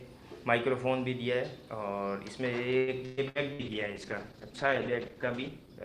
microphone भी दिया है और इसमें एक ये बैग भी दिया है इसका अच्छा है बैग का भी